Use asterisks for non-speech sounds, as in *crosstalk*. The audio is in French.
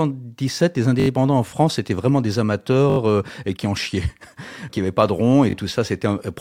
77, les indépendants en France étaient vraiment des amateurs euh, et qui en chiaient, *laughs* qui n'avaient pas de rond et tout ça, c'était euh,